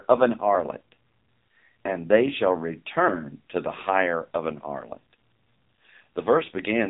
of an harlot, and they shall return to the hire of an harlot. The verse begins,